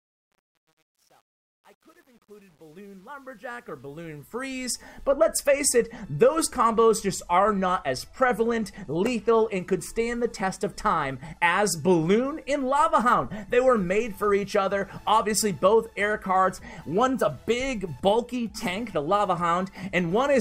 archetype within itself. I could have included Balloon Lumberjack or Balloon Freeze, but let's face it, those combos just are not as prevalent, lethal, and could stand the test of time as Balloon and Lava Hound. They were made for each other, obviously both air cards. One's a big, bulky tank, the Lava Hound, and one is